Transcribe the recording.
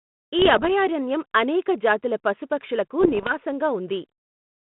ఈ అభయారణ్యం అనేక జాతుల పశుపక్షులకు నివాసంగా ఉంది.